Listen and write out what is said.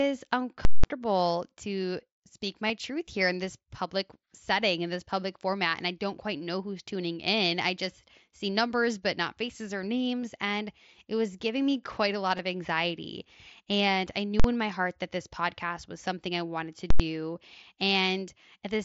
is uncomfortable to speak my truth here in this public setting in this public format and I don't quite know who's tuning in. I just see numbers but not faces or names and it was giving me quite a lot of anxiety. And I knew in my heart that this podcast was something I wanted to do and at the